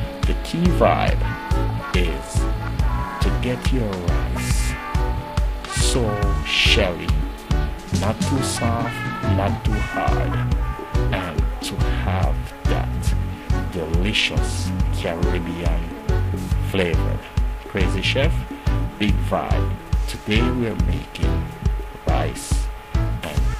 The key vibe is to get your rice so shelly, not too soft, not too hard, and to have that delicious Caribbean flavor. Crazy Chef, big vibe. Today we're making rice and